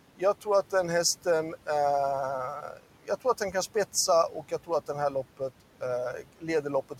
Jag tror att den hästen, eh, jag tror att den kan spetsa och jag tror att den här loppet eh, leder loppet